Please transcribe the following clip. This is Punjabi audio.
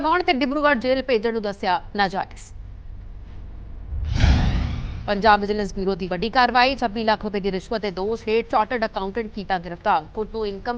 ਲਗਾਉਣ ਤੇ ਡਿਬਰੂਗੜ੍ਹ ਜੇਲ੍ਹ ਭੇਜਣ ਨੂੰ ਦੱਸਿਆ ਨਾਜਾਇਜ਼ ਪੰਜਾਬ ਵਿਜੀਲੈਂਸ ਬਿਊਰੋ ਦੀ ਵੱਡੀ ਕਾਰਵਾਈ 26 ਲੱਖ ਰੁਪਏ ਦੀ ਰਿਸ਼ਵਤ ਦੇ ਦੋਸ਼ ਸਟੇਟ ਚਾਰਟਰਡ ਅਕਾਊਂਟੈਂਟ ਕੀਤਾ ਗ੍ਰਿਫਤਾਰ ਖੁਦ ਨੂੰ ਇਨਕਮ